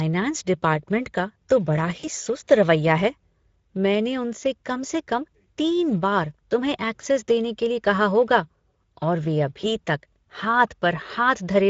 Finance department का तो बड़ा सुस्त रवैया है। मैंने उनसे कम से कम तीन बार तुम्हें ऐक्सेस देने के लिए कहा होगा और वे अभी तक हाथ पर हाथ धरे